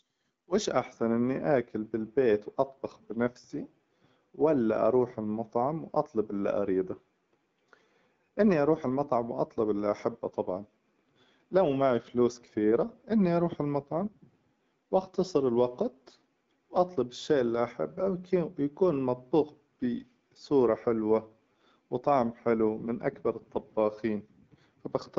وش أحسن إني آكل بالبيت وأطبخ بنفسي ولا أروح المطعم وأطلب إللي أريده؟ إني أروح المطعم وأطلب إللي أحبه طبعا لو معي فلوس كثيرة، إني أروح المطعم وأختصر الوقت وأطلب الشي إللي أحبه ويكون مطبوخ بصورة حلوة وطعم حلو من أكبر الطباخين، فباختار